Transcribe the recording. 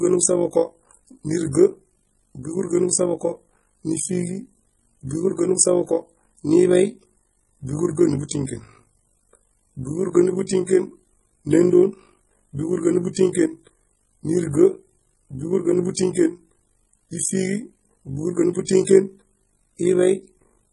niġuseḃoko níriga, bíġuriġa niġuseḃoko nífiġi, bíġuriġa niġuseḃokoniḃey, bíġuriġaniḃutĩken, bíġuriġaniḃutĩkenendon, bíġuriġaniḃutĩkeniriga, bíġuriġaniḃutĩken ífiġi, bíġuriġaniḃutĩken iḃey,